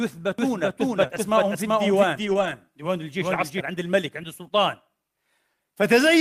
يثبتون تثبت أسماءهم في الديوان ديوان الجيش العسكري عند الملك عند السلطان فتزيت